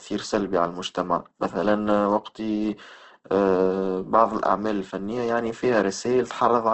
سلبي على المجتمع، مثلا وقتي بعض الأعمال الفنية يعني فيها رسائل تحرض على